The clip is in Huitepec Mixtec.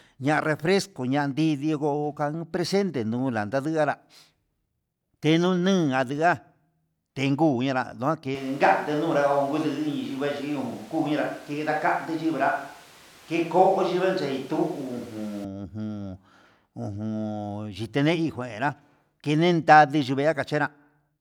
ña'a refresco ña nridii nfo ka presente na ndunngu nunga tenunun angura tengu ndenura ndake chinixhi ngonguku xhinra tendakande kekoi nachiveche tuun ujun ujun chitenei ki nguera kenen tadii nguena kachera